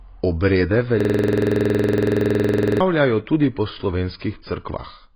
Obrede pripravljajo tudi po slovenskih cerkvah.